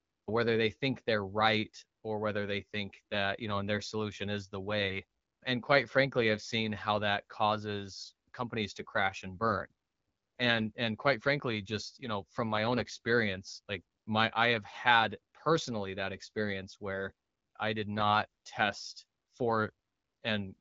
whether they think they're right or whether they think that you know and their solution is the way and quite frankly, I've seen how that causes companies to crash and burn. And and quite frankly, just you know, from my own experience, like my I have had personally that experience where I did not test for and